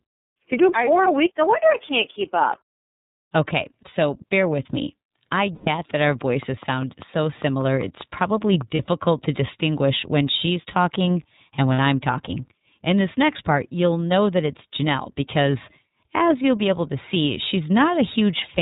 you do four I, a week. No wonder I can't keep up. Okay, so bear with me. I get that our voices sound so similar, it's probably difficult to distinguish when she's talking and when I'm talking. In this next part, you'll know that it's Janelle because, as you'll be able to see, she's not a huge